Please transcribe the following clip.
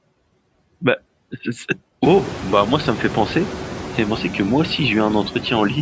Bah, c'est- c'est- oh, bah moi ça me fait penser, ça me fait penser que moi aussi j'ai eu un entretien en ligne